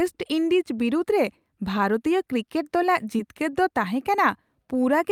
West Indies ᱵᱤᱨᱩᱫᱷ ᱨᱮ ᱵᱷᱟᱨᱚᱛᱤᱭᱚ ᱠᱨᱤᱠᱮᱴ ᱫᱚᱞᱟᱜ ᱡᱤᱛᱠᱟᱹᱨ ᱫᱚ ᱛᱟᱦᱮᱸ ᱠᱟᱱᱟ ᱯᱩᱨᱟᱹᱜᱮ